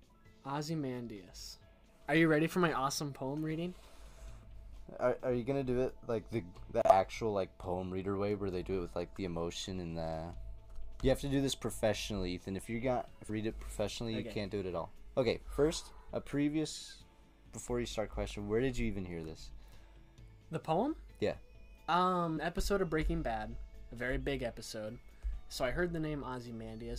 Ozymandias. Are you ready for my awesome poem reading? Are, are you gonna do it like the the actual like poem reader way where they do it with like the emotion and the you have to do this professionally, Ethan. If you're not if read it professionally, okay. you can't do it at all. Okay, first a previous before you start question. Where did you even hear this? The poem? Yeah. Um, episode of Breaking Bad a very big episode. So I heard the name Ozymandias,